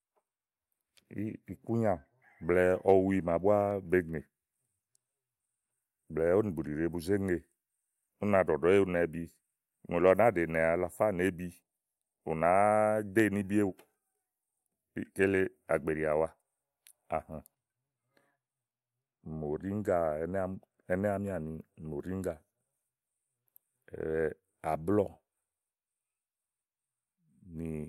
ikúnyà blɛ̀ɛ ɔwi màa búá be ŋè blɛ̀ɛ ówó nìbùɖì ɖe bu zé ŋè, ú na ɖɔ̀ɖɔ éwunɛbìi, ùŋò lɔ nàáa ɖe ìnɛ̀ akafá nèébi, ù nàáa dé íníbi éwuù. Kele àgbèɖì àwa mò ɖíŋgà ɛnɛ́ àámi ɛnɛ àámi àni mò ɖíŋgà, àblɔ̀ nì